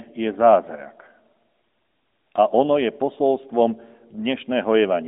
je zázrak. A ono je posolstvom dnešného